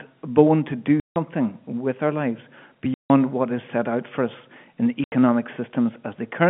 bone to do something with our lives beyond what is set out for us in the economic systems as they